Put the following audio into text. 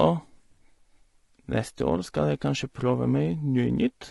neste år skal jeg kanskje prøve meg noe nytt.